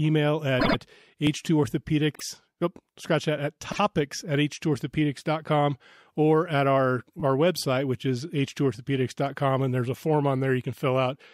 email at h2orthopedics nope, scratch that at topics at h2orthopedics.com or at our, our website, which is h2orthopedics.com. And there's a form on there you can fill out.